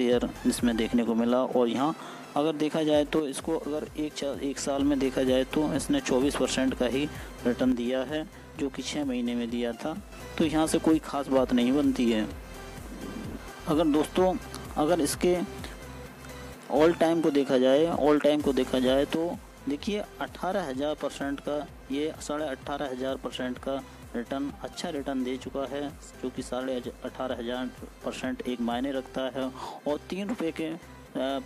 share इसमें देखने को मिला और यहाँ अगर देखा जाए तो इसको अगर एक एक साल में देखा जाए तो इसने 24 परसेंट का ही रिटर्न दिया है जो कि छः महीने में दिया था तो यहाँ से कोई ख़ास बात नहीं बनती है अगर दोस्तों अगर इसके ऑल टाइम को देखा जाए ऑल टाइम को देखा जाए तो देखिए अट्ठारह हज़ार परसेंट का ये साढ़े अट्ठारह हज़ार परसेंट का रिटर्न अच्छा रिटर्न दे चुका है जो कि साढ़े अठारह हज़ार परसेंट एक मायने रखता है और तीन रुपये के